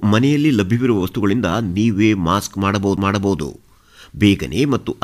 ಮನೆಯಲ್ಲಿ ಲಭ್ಯವಿರುವ ವಸ್ತುಗಳಿಂದ ನೀವೇ ಮಾಸ್ಕ್ ಮಾಡಬಹುದು ಬೇಗನೆ ಮತ್ತು